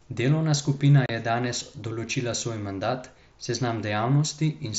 Delovna skupina je danes določila svoj mandat, seznam dejavnosti in